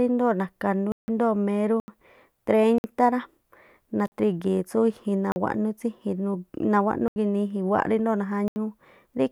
ríndoo̱ nakanú ríndoo̱ rí merú treíntá rá, nathrigii̱n tsú iji̱n nawáꞌnú nawáꞌnú tsú i̱ji̱n nuuꞌ, nawáꞌnú ginii i̱ji̱n ríndoo̱ najáñúú. Rí